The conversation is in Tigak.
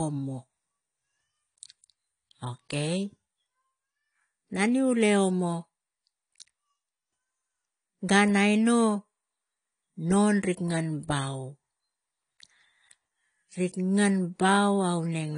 omo. Okay, naniu ule omo. Gan aino non rig ngen, rig ngen bau